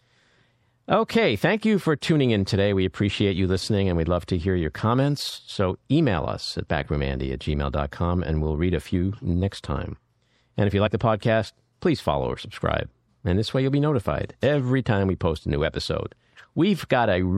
Okay, thank you for tuning in today. We appreciate you listening and we'd love to hear your comments. So email us at backroomandy at gmail.com and we'll read a few next time. And if you like the podcast, please follow or subscribe. And this way you'll be notified every time we post a new episode. We've got a